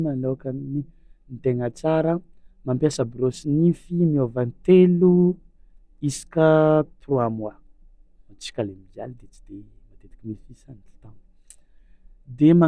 malôhakany ny tegna tsara mampiasa borosy nify miôva intelo isaka trois mois, hoantsika le mijaly de tsy de matetiky misy isany de